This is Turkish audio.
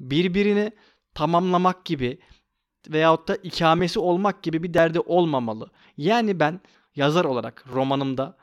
birbirini tamamlamak gibi veyahut da ikamesi olmak gibi bir derdi olmamalı. Yani ben yazar olarak romanımda